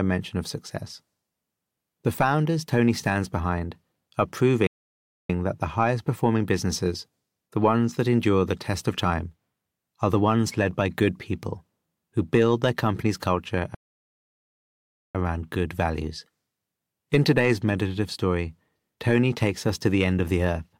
dimension of success. The founders Tony stands behind are proving that the highest performing businesses, the ones that endure the test of time, are the ones led by good people who build their company's culture around good values. In today's meditative story, Tony takes us to the end of the earth,